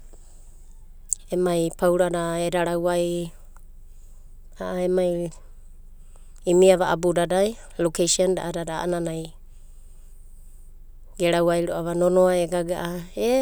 emai paurada a'a eda rawai a'a emai imiava abudadai lokeisen a'ananai gerawai ro'ava nonoa e gaga'a. Ea